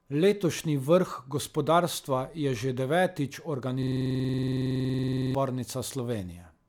Letošnji vrh gospodarstva je že devetič organizirala zbornica Slovenije.